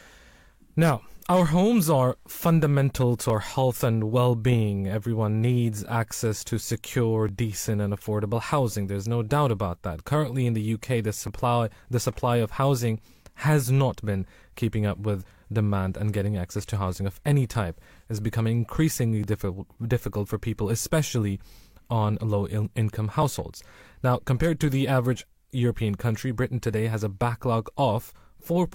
Now, our homes are fundamental to our health and well being. Everyone needs access to secure, decent, and affordable housing. There's no doubt about that. Currently in the UK, the supply, the supply of housing has not been keeping up with demand, and getting access to housing of any type is becoming increasingly difficult difficult for people, especially on low income households. Now, compared to the average European country, Britain today has a backlog of